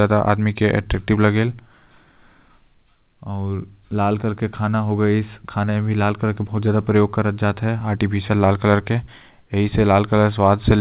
जो आदमी मन